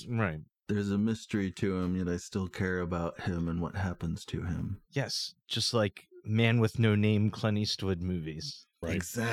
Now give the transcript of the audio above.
Mm, right. There's a mystery to him, yet I still care about him and what happens to him. Yes, just like Man with No Name Clint Eastwood movies. Right.